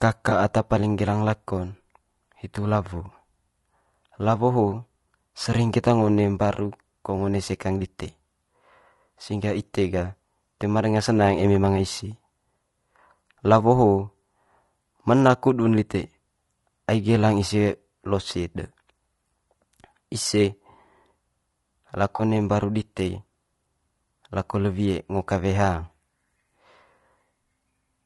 kaka ata paling gelang lako'n hitu lawo. Lawo ho sering keta ngo one mbaru ko ngo one sekang dite, sehingga ite gah toe ma danga senang ita ise. Lawo ho mena kudu'n lite ai gelang ise losi'd de ise lako one mbaru dite lako le wie ngo kawe hang.